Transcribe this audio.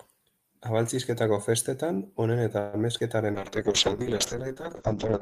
Abaltzisketako festetan, honen eta Amezketaren arteko zaldi-lasterketak antolatzen